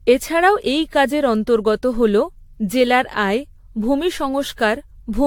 এছাড়াও এই কাজের অন্তর্গত হল জেলার আয় ভূমিসংস্কার